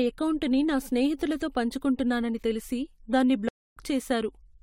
ఎకౌంటును నా స్నేహితులతో పంచుకుంటున్నానని తెలిసి దాన్ని బ్లాక్ చేసారు.